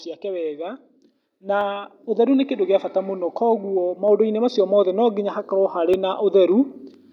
ciake wega, na ũtheru nĩ kĩndũ gĩa bata mũno, koguo maũndũ-inĩ macio mothe no nginya hakorwo harĩ a ũtheru,